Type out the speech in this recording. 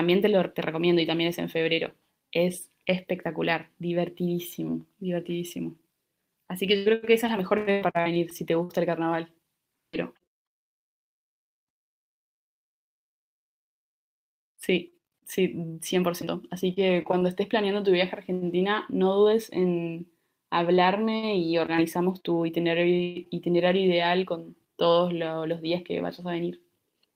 también te lo te recomiendo y también es en febrero. Es espectacular, divertidísimo, divertidísimo. Así que yo creo que esa es la mejor época para venir si te gusta el carnaval, febrero. Sí, sí, 100%. Así que cuando estés planeando tu viaje a Argentina, no dudes en hablarme y organizamos tu itinerario, itinerario ideal con todos lo- los días que vayas a venir.